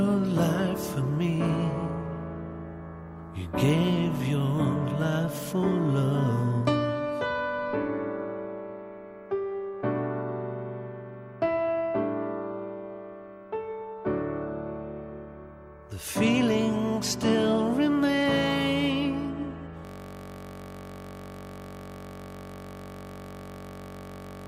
life for me. You gave your life for love. The feeling still remains,